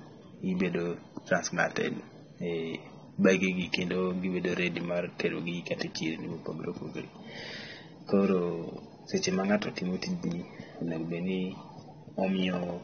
gibedo transplanted e bege gi kendo gibedo redi mar terogi kate chirni mopogore opogore. Koro seche ma ng'ato timo tijni onegobedni omiyo